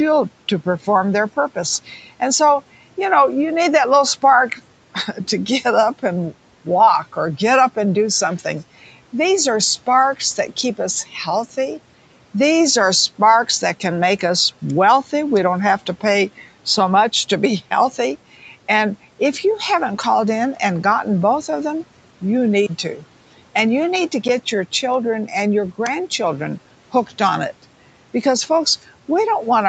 fuel to perform their purpose. And so, you know, you need that little spark to get up and walk or get up and do something. These are sparks that keep us healthy. These are sparks that can make us wealthy. We don't have to pay so much to be healthy. And if you haven't called in and gotten both of them, you need to. And you need to get your children and your grandchildren hooked on it. Because, folks, we don't want